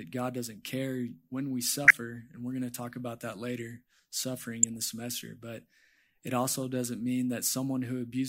God doesn't care when we suffer. And we're going to talk about that later, suffering in the semester. But it also doesn't mean that someone who abuses